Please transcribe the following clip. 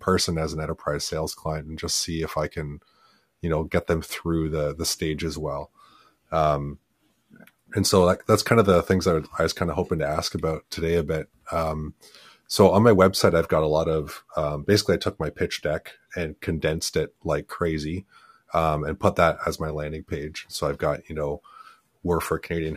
person as an enterprise sales client and just see if I can, you know, get them through the the stage as well. Um, and so like that's kind of the things I, I was kind of hoping to ask about today a bit. Um, so on my website, I've got a lot of um, basically I took my pitch deck and condensed it like crazy, um, and put that as my landing page. So I've got you know we're for Canadian